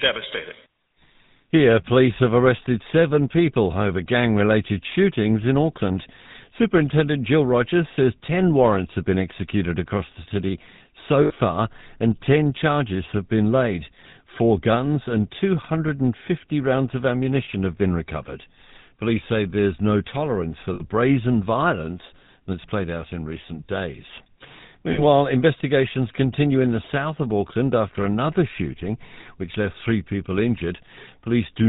devastated. Here, police have arrested seven people over gang related shootings in Auckland. Superintendent Jill Rogers says 10 warrants have been executed across the city so far and 10 charges have been laid. Four guns and 250 rounds of ammunition have been recovered. Police say there's no tolerance for brazen violence that's played out in recent days. Meanwhile, investigations continue in the south of Auckland after another shooting, which left three people injured. Police do